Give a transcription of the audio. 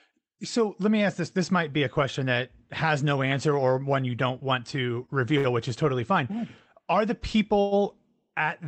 so let me ask this this might be a question that has no answer or one you don't want to reveal which is totally fine mm. are the people at